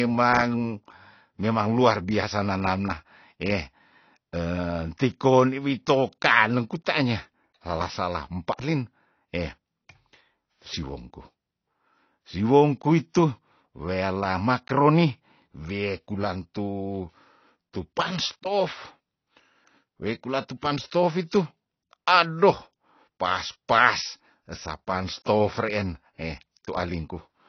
memang- memang luar biasa nanamna eh tikondi witok kaneng kutanya hala salah empa lin heh tusi wongku- siwongku itu weala makeroni wekulang tu- tu panstof wekula tu panstof itu adoh pas- pas esapanstof reen heh tualingku